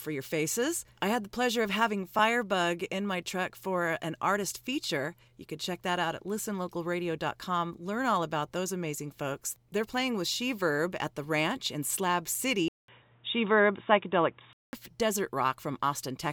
for your faces. I had the pleasure of having Firebug in my truck for an artist feature. You can check that out at listenlocalradio.com. Learn all about those amazing folks. They're playing with She Verb at the ranch in Slab City. She Verb, psychedelic surf, desert rock from Austin,